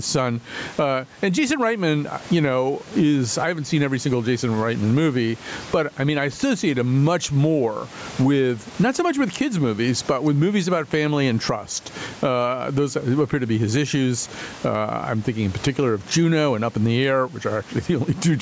son. Uh, and Jason Reitman, you know, is I haven't seen every single Jason Reitman movie, but I mean, I associate him much more with not so much with kids movies, but with movies about family and trust. Uh, those appear to be his issues. Uh, I'm thinking in particular of Juno and Up in the Air, which are actually the only two